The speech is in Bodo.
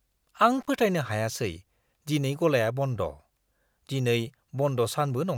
आं फोथायनो हायासै, दिनै गलाया बन्द' ! दिनै बन्द' सानबो